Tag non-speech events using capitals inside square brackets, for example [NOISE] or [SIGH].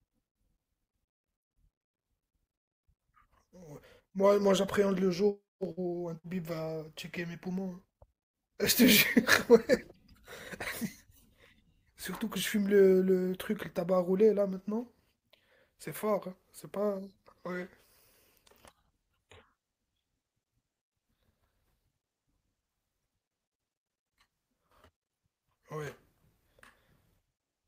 ouais. Moi, moi j'appréhende le jour où un toubib va checker mes poumons. [LAUGHS] Je te jure, ouais. Surtout que je fume le, le truc, le tabac roulé, là, maintenant. C'est fort, hein. C'est pas. Ouais, ouais.